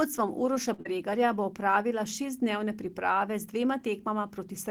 vodstvom Uroša Bregarja bo opravila šestdnevne priprave z dvema tekmama proti